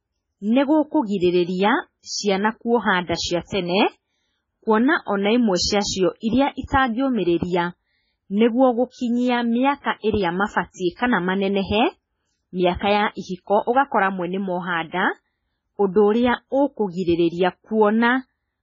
nĩgũkũgirĩrĩria ciana kũoha nda cia tene kũona ona imwe cia cio iria itangĩũmĩrĩria nĩguo gũkĩnyia mĩaka ĩrĩa mabatie kana manenehe mĩaka ya ihiko ũgakora mo nĩmoha nda ũndũ ũrĩa ũkũgirĩrĩria kuona